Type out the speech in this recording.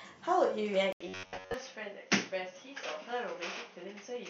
how would you react if a close friend express his or her romantic feelings for you